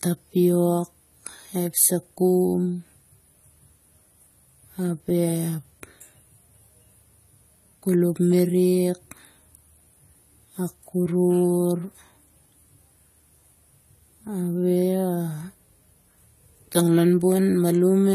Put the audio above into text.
tapiok, ep sakum, ap ep kolop merek, a kurur tah lon bon malum